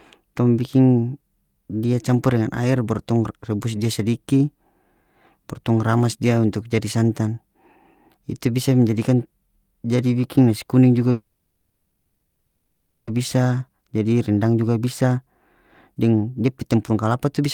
tong bikin dia campur dia dengan aer baru tong rebus dia sadiki baru tong ramas dia untuk jadi santan itu bisa menjadikan jadi bikin nasi kuning juga bisa jadi rendang juga bisa deng dia pe tempurung kalapa tu bisa